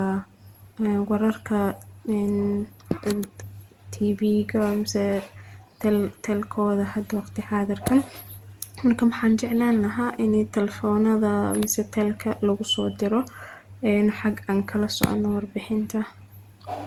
wararka in dhabt TV ga mis teltelkooda ha doogti xaadar ka. Markaan xajanaan aha inay talfoonada mis telka lagu soo dirro in xag kan kala socondo warbixinta.